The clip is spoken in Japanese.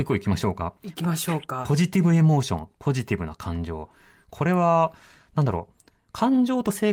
一個行きましょうか。行きましょうか。ポジティブエモーション、ポジティブな感情。これは、なんだろう。感情と性